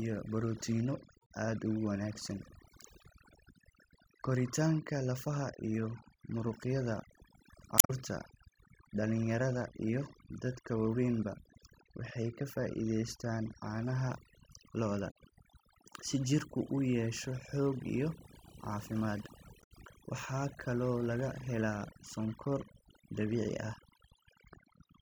iyo borotiinno aad ugu wanaagsan koritaanka lafaha iyo muruqyada. Carruurta, dhalinyarada, iyo dadka waaweynba waxay ka faa’iideystaan caanaha lo’da si jirka uu u yeesho xoog iyo caafimaad. Waxaa kaloo laga helaa sonkor dabiici ah